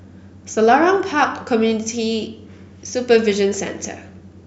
Selarang Park Community Supervision Centre